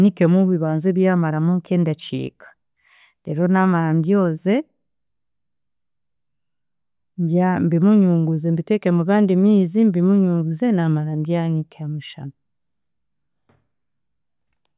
bibanze byamaramu nk’endakiika, reero namara ndyoze, mbya mbimunyunguze mbiteeke mugandi miizi mbimunyunguze naamara mbyanike ahamushana.